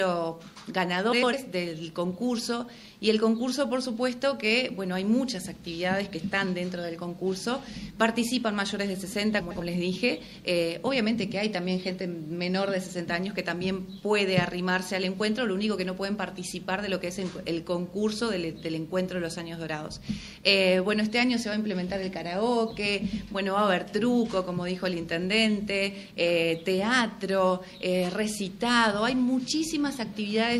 cuatro ganadores del concurso y el concurso por supuesto que bueno hay muchas actividades que están dentro del concurso participan mayores de 60 como les dije eh, obviamente que hay también gente menor de 60 años que también puede arrimarse al encuentro lo único que no pueden participar de lo que es el concurso del, encuentro de los años dorados eh, bueno este año se va a implementar el karaoke bueno va a haber truco como dijo el intendente eh, teatro recital hay muchísimas actividades